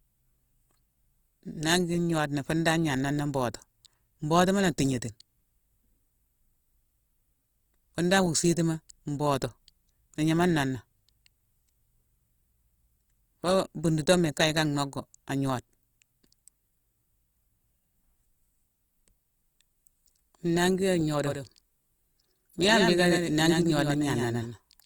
Nangi ngnodena fun dan gnama noné mbotuma la atignétine. Fune dan wu siitima, mbotu. Agnama noné. Fo-o-bundutoma ikayi ka nocgo, agnode. Nangi yone ngnodema, yalé mbhické nangi ngnodena gna noné?